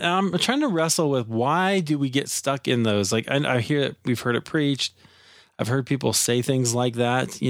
I'm trying to wrestle with why do we get stuck in those? Like, I, I hear it, we've heard it preached. I've heard people say things like that, you